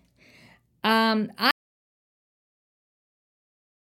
Um, I I